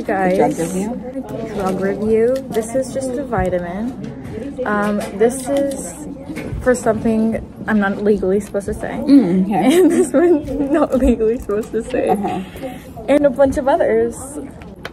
guys. A drug review? drug review. This is just a vitamin. Um, this is for something I'm not legally supposed to say. Mm, okay. And this one, not legally supposed to say. Okay. Uh-huh. And a bunch of others.